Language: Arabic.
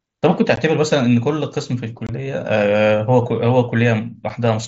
انت ممكن تعتبر مثلا ان كل قسم في الكليه آه هو هو كليه لوحدها